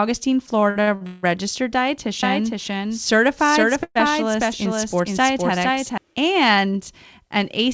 Augustine, Florida registered dietitian, certified specialist in sports dietetics, and an